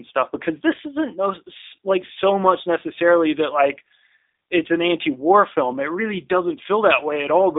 stuff because this isn't no like so much necessarily that like it's an anti-war film it really doesn't feel that way at all